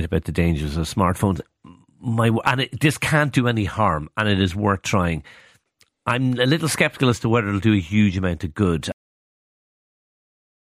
about the dangers of smartphones. My and it, this can't do any harm, and it is worth trying. I'm a little skeptical as to whether it'll do a huge amount of good.